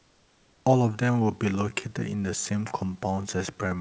all of them will be located in the same compounds as primary